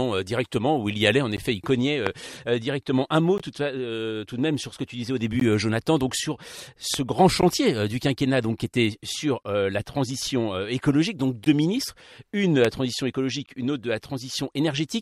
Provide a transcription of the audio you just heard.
directement où il y allait en effet il cognait euh, euh, directement. Un mot euh, tout, de même sur ce que tu disais au début, Jonathan, donc sur ce grand chantier du quinquennat, donc qui était sur la transition écologique, donc deux ministres, une de la transition écologique, une autre de la transition énergétique.